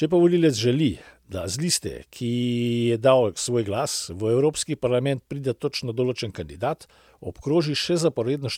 Če pa volivec želi, da z liste, ki ji je dal svoj glas, v Evropski parlament pride točno določen kandidat, obkroži še zaporedno